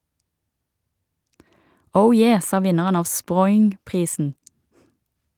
Oh yeah, sa vinneren av Sproingprisen.